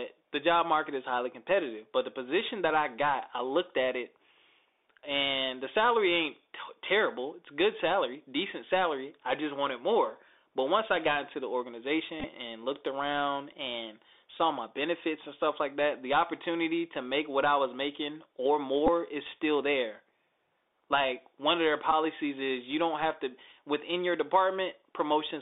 the job market is highly competitive. But the position that I got, I looked at it and the salary ain't t- terrible. It's good salary, decent salary. I just wanted more. But once I got into the organization and looked around and saw my benefits and stuff like that, the opportunity to make what I was making or more is still there. Like one of their policies is you don't have to within your department, promotions